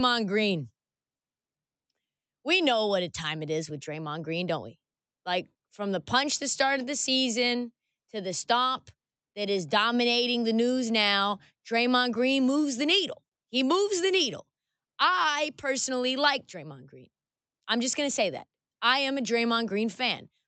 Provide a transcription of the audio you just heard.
Green. We know what a time it is with Draymond Green, don't we? Like from the punch that started the season to the stomp that is dominating the news now, Draymond Green moves the needle. He moves the needle. I personally like Draymond Green. I'm just going to say that. I am a Draymond Green fan.